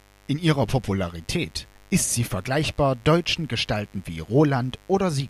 In ihrer Popularität ist sie vergleichbar deutschen Gestalten wie Roland oder